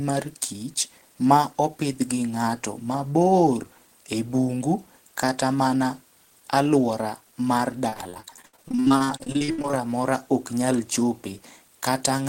mar kich ma opidh gi ng'ato mabor e bungu kata mana alwora mar dala. Ma lee mora mora ok nyal chope kata